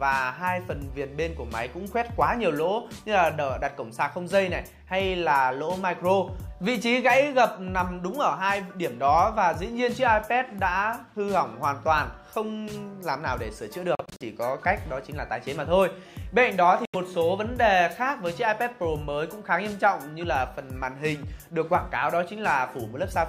và hai phần viền bên của máy cũng khoét quá nhiều lỗ như là đặt cổng sạc không dây này hay là lỗ micro. Vị trí gãy gập nằm đúng ở hai điểm đó và dĩ nhiên chiếc iPad đã hư hỏng hoàn toàn, không làm nào để sửa chữa được, chỉ có cách đó chính là tái chế mà thôi. Bên cạnh đó thì một số vấn đề khác với chiếc iPad iPad Pro mới cũng khá nghiêm trọng như là phần màn hình được quảng cáo đó chính là phủ một lớp